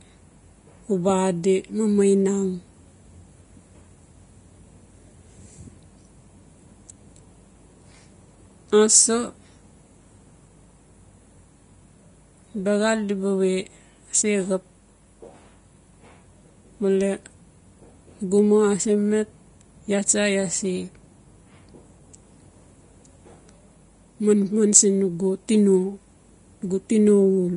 iaa baa adi no mainang. Aso biaxal diba we ase xap male nugu mo ase met iaa tsa se manman siin nugu tino nugu tino ul.